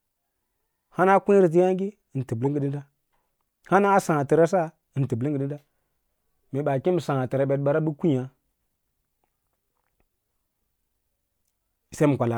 hana kweẽrete yaãge ən təbkə ngə dənda, hans sǎǎtəra sa ən təblə ngə dənda, has sǎǎtəra sa ən təblə ngə dənda, mee ɓaa kein sǎǎtəra betbara ndə kwiĩyâ sem kwalaari